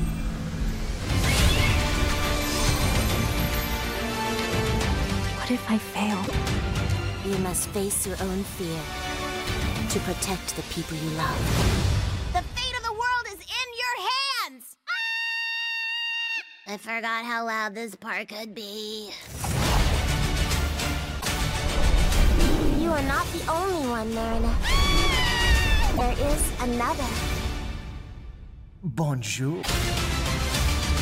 What if I fail? You must face your own fear to protect the people you love. The fate of the world is in your hands! I forgot how loud this part could be. You are not the only one, Marina. There is another. Bonjour.